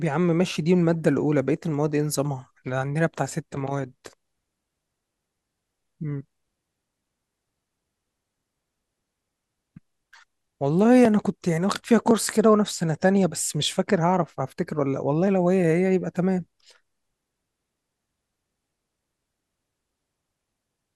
يا عم ماشي دي الماده الاولى بقيه المواد ايه نظامها احنا عندنا بتاع ست مواد مم. والله انا كنت يعني واخد فيها كورس كده وانا في سنه تانية بس مش فاكر هعرف هفتكر ولا لأ. والله لو هي هي يبقى تمام